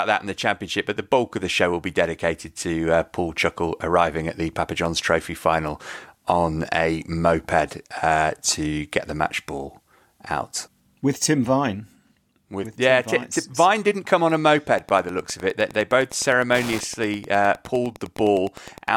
that in the championship. But the bulk of the show will be dedicated to uh, Paul Chuckle arriving at the Papa John's Trophy final on a moped uh, to get the match ball out. With Tim Vine. With, with yeah, Tim t- t- Vine didn't come on a moped by the looks of it. They, they both ceremoniously uh, pulled the ball